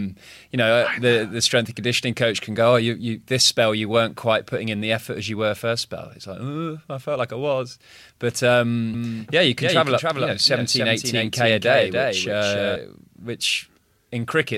you know, uh, the, the strength and conditioning coach can go, oh, you, you, this spell you weren't quite putting in the effort as you were first spell. It's like, oh, I felt like I was. But um, yeah, you can travel up, you know, 17, 18K a day, which, uh, which in cricket